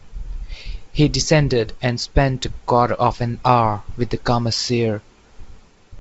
He descended and spent a quarter of an hour with the Commissaire.